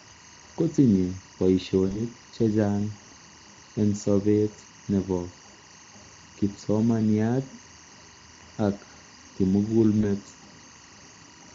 kotinye boishonik che chang eng sobet nebo kipsomaniat ak kimugul met